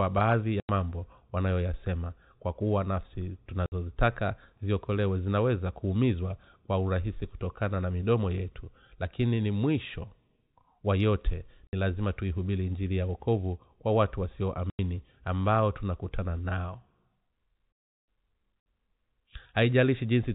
baadhi ya mambo wanayoyasema kwa kuwa nafsi tunazozitaka ziokolewe zinaweza kuumizwa kwa urahisi kutokana na midomo yetu lakini ni mwisho wa yote ni lazima tuihubiri injili ya wokovu kwa watu wasioamini ambao tunakutana nao haijalishi jinsi